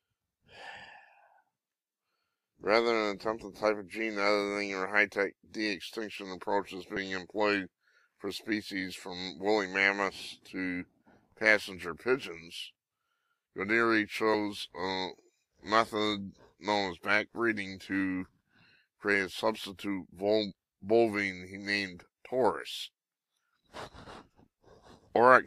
Rather than attempt the type of gene editing or high-tech de-extinction approaches being employed for species from woolly mammoths to passenger pigeons, Goderie chose a uh, method known as backbreeding to create a substitute bovine he named Tauros. Auroch